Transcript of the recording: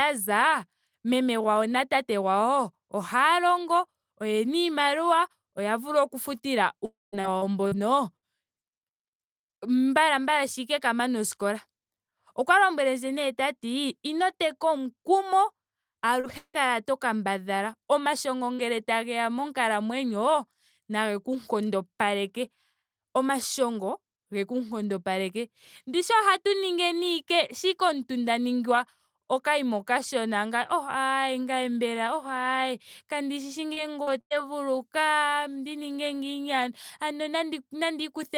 ya za. meme na tate gwawo ohaya longo. oyena iimaliwa. oya vula oku futila yawo mbono mbala mbala sho ashike ka mana oskola. Okwa lombwelendje nee tati ino teka omukumo. aluhe kala to kambadhala. omashongo ngele tageya monkalamwenyo nage ku nkondopaleke. omashongo geku nkondopaleke. Ndishi ohatu ningine ashike shampa omuntu nda ningwa okanima okashona ngame oh aee ngaye mbela oh aee kandishishi ngele otandi vulu kaa. ondi ninge ngiini ano. ano nandiikuhe